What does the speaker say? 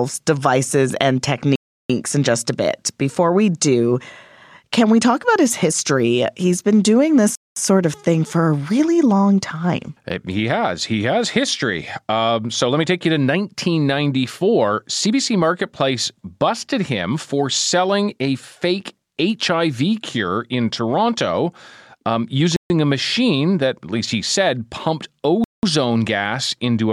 Wolfe's devices and techniques in just a bit. Before we do, can we talk about his history? He's been doing this sort of thing for a really long time. Eh, he has. He has history. Um, so let me take you to 1994. CBC Marketplace busted him for selling a fake HIV cure in Toronto um, using a machine that, at least he said, pumped ozone gas into